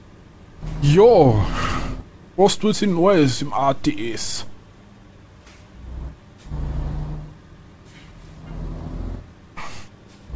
Ja, was tut sich Neues im ATS?